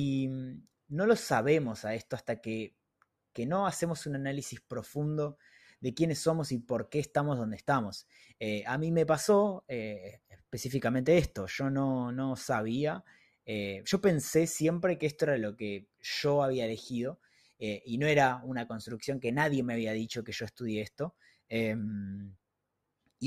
Y mm, no lo sabemos a esto hasta que no hacemos un análisis profundo de quiénes somos y por qué estamos donde estamos. Eh, a mí me pasó eh, específicamente esto, yo no, no sabía, eh, yo pensé siempre que esto era lo que yo había elegido y no era una construcción que nadie me había dicho que yo estudié esto. Em, y